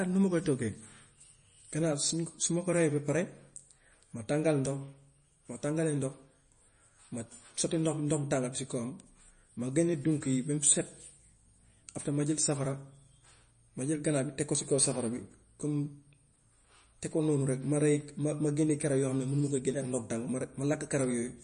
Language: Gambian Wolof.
nu ma koy toggee, ganaar su su ma ko reyee ba pare ma tàngal ndox, su ma tàngalee ndox ma soti ndox bi ndox bu tànga bi si kawam ma génnee dunq yi ba mu set after ma jël safara, ma jël ganaar bi teg ko si kaw safara bi comme teg ko noonu rek ma rey ma ma génnee karaw yoo xam ne munuma ko génne ak ndox mu tàng ma la- ma lakk karaw yooyu,